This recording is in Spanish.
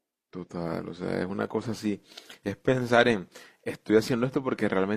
Total, o sea, es una cosa así, es pensar en, estoy haciendo esto porque